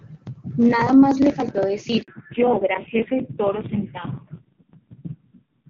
Nada más le faltó decir: ‘Yo, gran jefe Toro Sentado.